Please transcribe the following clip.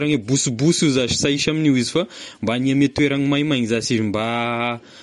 toerany e bosibosy io zashy, sy ahisy amign'io izy fa mba hania ame toera ny maimaigna izy zashy mba